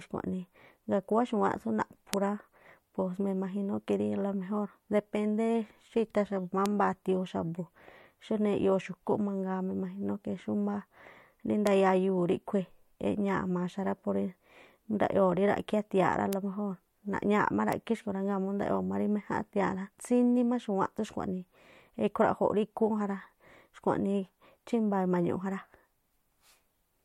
xkua̱ꞌnii. Gaa̱ khúwá xu̱wáánꞌ tsú naꞌphu̱ rá pos me imagino que rí ala mejor depende mámbaa a̱tiu̱un xa̱bu̱, xújnii eꞌyoo xu̱kúꞌ mangaa me imaginó que xú mbáá rí ndayayuu̱ riꞌkhui̱ eꞌñaa̱ jma̱a xa rá por ee ndaꞌyoo̱ rí ra̱ꞌkhí a̱tia̱an rá ala mejor naꞌñaa̱ má ra̱ꞌkhí xkui̱ rá. Ŋgaa̱ mú ndaꞌyoo̱ má rí méjánꞌ a̱tia̱an rá tsíní má xu̱wáánꞌ tsú xkua̱ꞌnii ekhruaꞌjo̱ꞌ rí ikhúún ja rá. Xkhuaꞌnii chímba̱a̱ ema̱ñuꞌ ja rá.